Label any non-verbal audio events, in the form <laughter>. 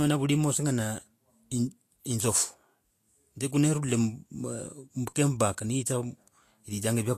navulima singana inzofu, inzofu nelur <hesitation> mugame park ni yidza ilidzaa vyakula